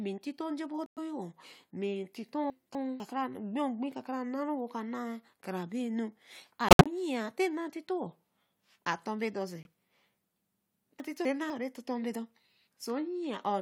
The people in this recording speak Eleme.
ntito nije bo odoye Kakara gben obe ka na Karabı aru yian te na ntito co, aton anu, ton bidoo oyia